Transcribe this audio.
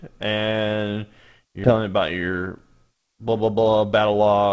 and tell me about your blah blah blah Battlelog